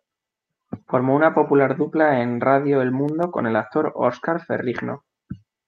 Formó una popular dupla en Radio El Mundo con el actor Oscar Ferrigno.